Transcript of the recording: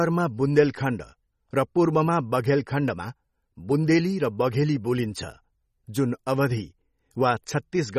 उत्तरमा बुन्देलखण्ड र पूर्वमा बघेलखण्डमा बुन्देली र बघेली बोलिन्छ, जुन अवधी वा